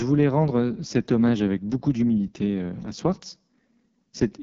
voulais rendre euh, cet hommage avec beaucoup d'humilité euh, à Swartz. C'est